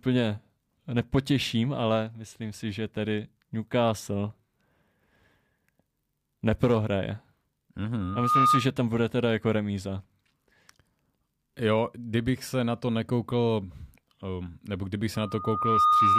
úplně nepotěším, ale myslím si, že tedy Newcastle neprohraje. Mm-hmm. A myslím si, že tam bude teda jako remíza. Jo, kdybych se na to nekoukl, um, nebo kdybych se na to koukl s třízlivýma